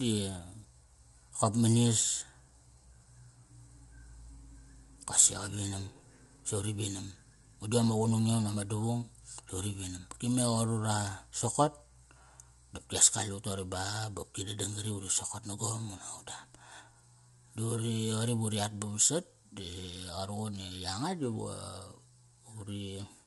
di qop mani aas, kosi qa vinam, si uri vinam. Mudiom ma qunung yom unak ama davung, si uri vinam. Ki me qoir ura sokot, dopkias kalut toqori ba bopki dadang qari uri sokot na gom unak angudam. Da uri qari vuri at ba vasat, di qa ruqun i yanga diva uri,